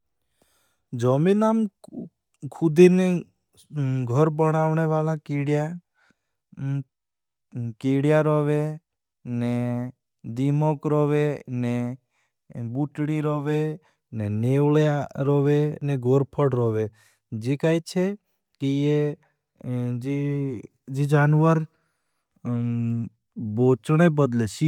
जमीनां खुदिनें घर बनाओने वाला कीडिया। कीडिया रोवे, दीमोक रोवे, बुट्ड़ी रोवे, नेवलया रोवे, गोरफट रोवे। जी काई चे, जी जानवार बोचने बदले,